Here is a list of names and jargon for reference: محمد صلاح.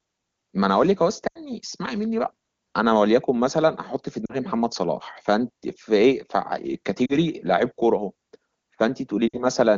ما انا اقول لك اهو استني اسمعي مني بقى انا وليكن مثلا احط في دماغي محمد صلاح فانت في ايه في كاتيجوري لاعب كورة اهو فانت تقولي مثلا